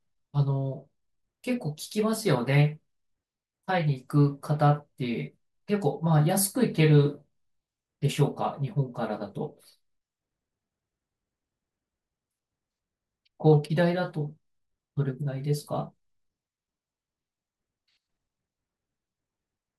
あの、結構聞きますよね。タイに行く方って、結構、まあ、安く行けるでしょうか日本からだと。飛行機代だとどれくらいですか